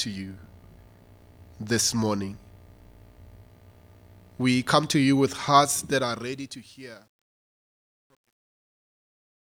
to you this morning. We come to you with hearts that are ready to hear from your word,